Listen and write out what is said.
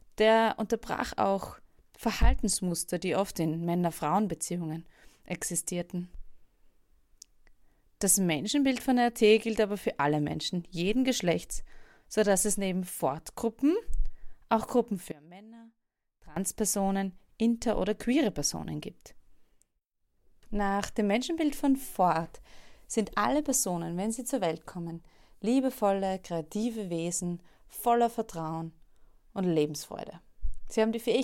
Der unterbrach auch Verhaltensmuster, die oft in Männer-Frauen-Beziehungen existierten. Das Menschenbild von RT gilt aber für alle Menschen, jeden Geschlechts, sodass es neben Fortgruppen auch Gruppen für Männer, Transpersonen, inter- oder queere Personen gibt. Nach dem Menschenbild von Ford sind alle Personen, wenn sie zur Welt kommen, liebevolle, kreative Wesen voller Vertrauen und Lebensfreude. Sie haben die Fähigkeit